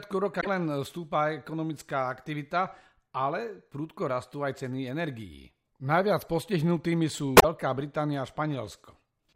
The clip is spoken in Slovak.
roka nielen stúpa ekonomická aktivita, ale prúdko rastú aj ceny energií. Najviac postihnutými sú Veľká Británia a Španielsko.